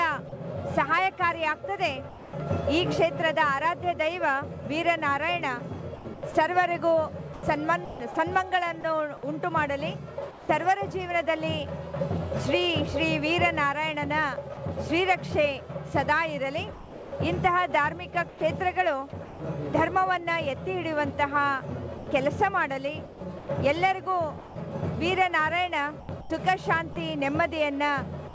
ಸಹಾಯಕಾರಿಯಾಗ್ತದೆ ಈ ಕ್ಷೇತ್ರದ ಆರಾಧ್ಯ ದೈವ ವೀರನಾರಾಯಣ ಸರ್ವರಿಗೂ ಸನ್ಮನ್ ಸನ್ಮಂಗಳನ್ನು ಉಂಟು ಮಾಡಲಿ ಸರ್ವರ ಜೀವನದಲ್ಲಿ ಶ್ರೀ ಶ್ರೀ ವೀರನಾರಾಯಣನ ಶ್ರೀರಕ್ಷೆ ಸದಾ ಇರಲಿ ಇಂತಹ ಧಾರ್ಮಿಕ ಕ್ಷೇತ್ರಗಳು ಧರ್ಮವನ್ನು ಎತ್ತಿ ಹಿಡಿಯುವಂತಹ ಕೆಲಸ ಮಾಡಲಿ ಎಲ್ಲರಿಗೂ ವೀರನಾರಾಯಣ ಸುಖ ಶಾಂತಿ ನೆಮ್ಮದಿಯನ್ನು